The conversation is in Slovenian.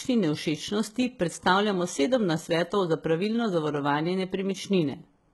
nevšečnosti predstavljamo sedem nasvetov za pravilno zavarovanje nepremičnine.